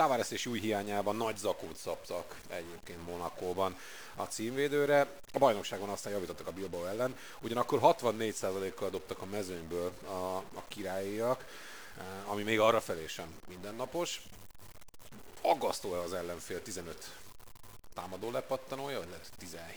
Tavares és új hiányában nagy zakót szabtak egyébként Monakóban a címvédőre. A bajnokságon aztán javítottak a Bilbao ellen, ugyanakkor 64%-kal dobtak a mezőnyből a, a királyiak, eh, ami még arra felé sem mindennapos. Aggasztó-e az ellenfél 15 támadó lepattanója, vagy lehet, hogy 17